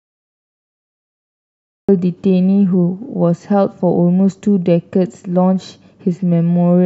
detainee who was held for almost two decades launched his memoir